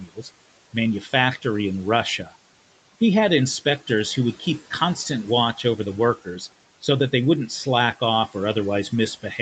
manufactory in Russia. He had inspectors who would keep constant watch over the workers so that they wouldn't slack off or otherwise misbehave.